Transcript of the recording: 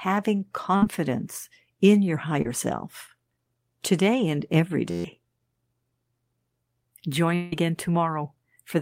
having confidence in your higher self, today and every day. Join again tomorrow for